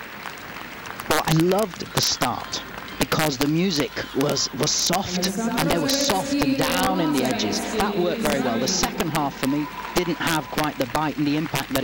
Well, I loved the start because the music was, was soft and they were soft and down in the edges. That worked very well. The second half for me didn't have quite the bite and the impact that